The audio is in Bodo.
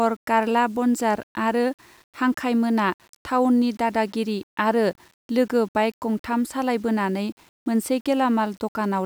गारला बनजार आरो हांखाय मोना थावननि दादागिरि आरो लोगो बाइक गंथाम सालायबोनानै मोनसे गेलामाल दकानाव